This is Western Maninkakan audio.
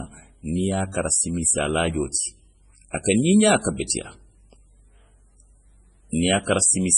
niŋ i ye a kara simisi alaajoo ti. a ka ňiiňaa, a ka beteyaa. Niŋ i ye a kara simisi